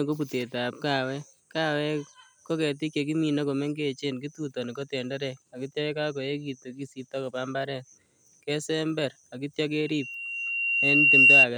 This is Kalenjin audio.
yu ko butetab kawek. Kawek ko ketik chegimine ko mengechen, kitutoni ko tenderek ak kitya ye kagoegitun kisipto koba imbaret. Kesember ak kitya kerip en timndo